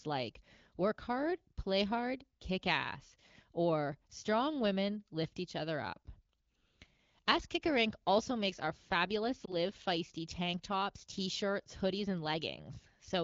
like work hard, play hard, kick ass, or strong women lift each other up. Ass Kicker Inc. also makes our fabulous Live Feisty tank tops, t shirts, hoodies, and leggings. So